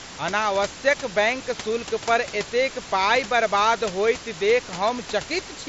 अनावश्यक बैंक शुल्क पर एतेक पाइ बर्बाद होइत देखि हम चकित